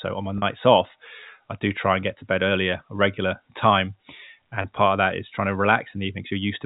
so on my nights off, I do try and get to bed earlier, a regular time. And part of that is trying to relax in the evening because you're used to